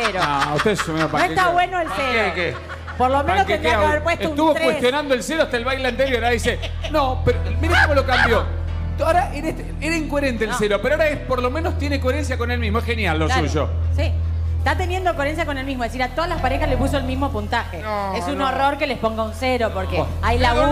cero. No, usted es No está bueno el ah, cero. ¿Qué, qué? Por lo menos tendría que haber puesto Estuvo un 3. cuestionando el cero hasta el baile anterior. Ahora dice, no, pero mira cómo lo cambió. Ahora este, era, incoherente el cero, pero ahora es, por lo menos tiene coherencia con él mismo. Es genial lo suyo. Sí. Está teniendo coherencia con el mismo. Es decir, a todas las parejas le puso el mismo puntaje. es un horror que les ponga un cero porque hay laburo